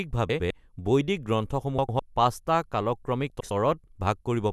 ভাষিকভাৱে বৈদিক গ্ৰন্থসমূহক পাঁচটা কালক্ৰমিক স্তৰত ভাগ কৰিব